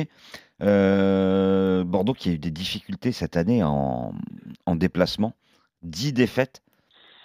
Euh, Bordeaux qui a eu des difficultés cette année en, déplacement, 10 défaites